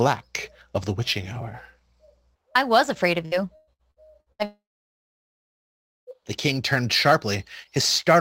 black of the witching hour. I was afraid of you. I've The king turned sharply, his startled